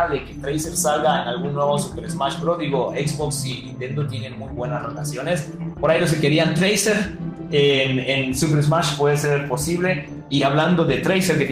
de que Tracer salga en algún nuevo Super Smash Bros. Digo, Xbox y Nintendo tienen muy buenas relaciones. Por ahí los que querían Tracer en, en Super Smash puede ser posible. Y hablando de Tracer que